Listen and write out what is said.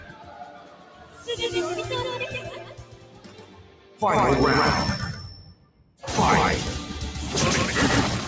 Final round. Fight!